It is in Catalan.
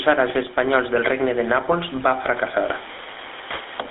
als espanyols del Regne de Nàpols va fracassar.